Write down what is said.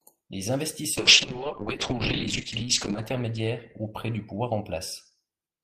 Les investisseurs chinois ou étrangers les utilisent comme intermédiaires auprès du pouvoir en place.